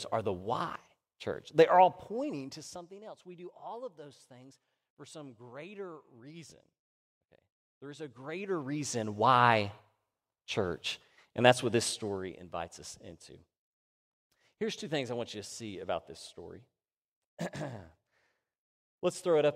are the why church. They are all pointing to something else. We do all of those things for some greater reason. Okay. There is a greater reason why church. And that's what this story invites us into. Here's two things I want you to see about this story. Let's throw it up